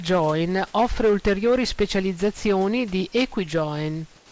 join offre ulteriori specializzazioni di equi-join.